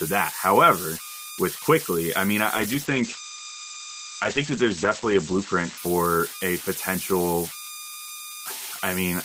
that. However, with Quickley, I mean, I, I do think I think that there's definitely a blueprint for a potential. I mean,